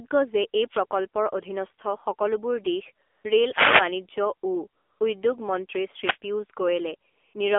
যে এই প্ৰকল্পৰ অধীনস্থ সকলোবোৰ দিশ ৰেল আৰু বাণিজ্য ও উদ্যোগ মন্ত্ৰী শ্ৰী পীয়ূষ গোয়েলে